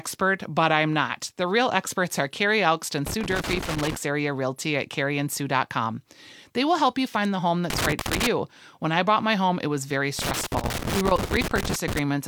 expert, but I'm not. The real experts are Carrie Elkst and Sue Durfee from Lakes Area Realty at carrieandsue.com. They will help you find the home that's right for you. When I bought my home, it was very stressful. We wrote three purchase agreements